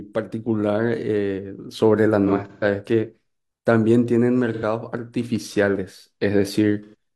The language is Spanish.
particular eh, sobre la nuestra, es que también tienen mercados artificiales, es decir,